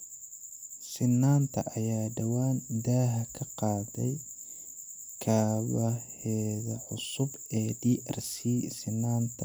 Sinnaanta ayaa dhawaan daaha ka qaaday kaabaheeda cusub ee DRC, Sinnaanta